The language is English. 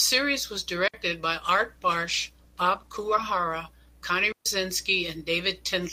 series was directed by Art Bartsch, Bob Kuwahara, Connie Rasinski, and David Tendlar.